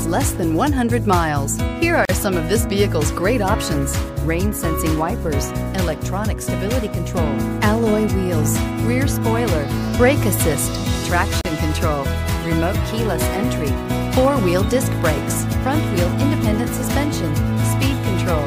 less than 100 miles. Here are some of this vehicle's great options. Rain sensing wipers, electronic stability control, alloy wheels, rear spoiler, brake assist, traction control, remote keyless entry, four-wheel disc brakes, front-wheel independent suspension, speed control.